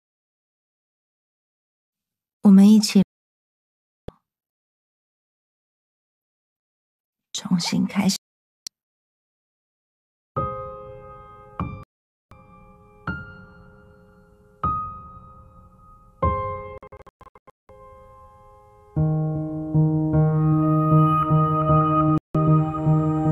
我们一起重新开始